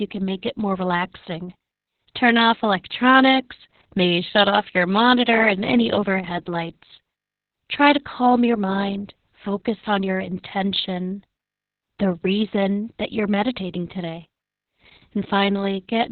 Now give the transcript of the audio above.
you can make it more relaxing. Turn off electronics, maybe shut off your monitor and any overhead lights. Try to calm your mind, focus on your intention, the reason that you're meditating today. And finally, get in